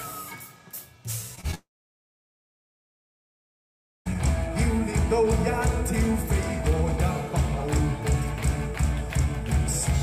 要练到一跳飞过一百米，